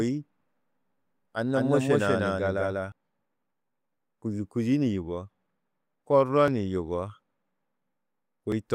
anna môše nuã ni gala, kûdi kudi ni yugó, korro ni yugó, kôi to